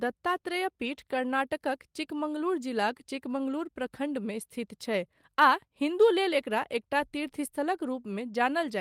दत्तात्रेय पीठ कर्नाटकक चिकमगलूर जिलाक चिकमगलूर प्रखण्डमे स्थित छै आ हिन्दू लेल एकरा एकटा तीर्थस्थलक रूपमे जानल